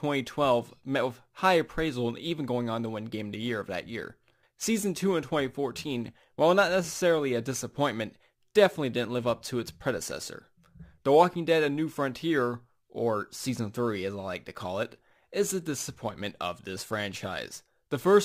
2012 met with high appraisal and even going on to win Game of the Year of that year. Season 2 in 2014, while not necessarily a disappointment, definitely didn't live up to its predecessor. The Walking Dead A New Frontier, or Season 3 as I like to call it, is the disappointment of this franchise. The first